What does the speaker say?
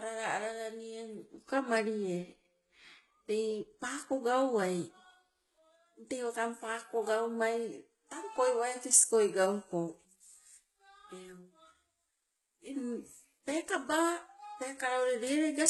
talala alala nii eng ukamalie tei paako gauwai, tei wakang paako gaumai tang koi waikes koi gauko eu. Eng peekaba peekala ule lelegas